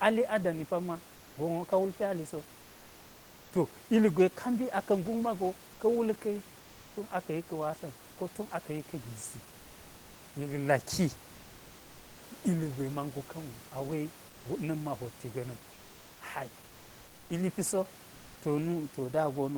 ali adani pamma, gonwo ka wul pyali so, to ilgwe ka mbi a ka̱ nguk mago ka̱ wul ka wi tun aka̱ yi ka̱, watla̱n ko tun aka̱ yi ka̱ gisi, yek laki ilgwe nna nguka̱n wu, a we na̱mma hwotti ga̱na̱n, kai, ili piso to dago